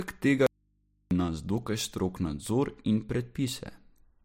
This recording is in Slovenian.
tega pri nas dokaj strog nadzor in predpise.